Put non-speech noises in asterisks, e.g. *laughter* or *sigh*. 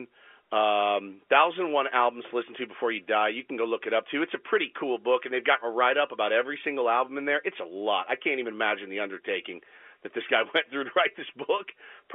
um, 1001 albums to listen to before you die. You can go look it up too. It's a pretty cool book, and they've got a write up about every single album in there. It's a lot. I can't even imagine the undertaking that this guy *laughs* went through to write this book.